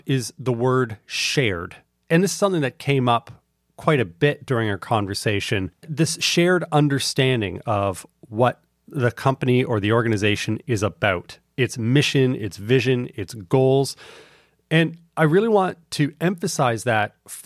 is the word shared. And this is something that came up quite a bit during our conversation. This shared understanding of what the company or the organization is about, its mission, its vision, its goals. And I really want to emphasize that for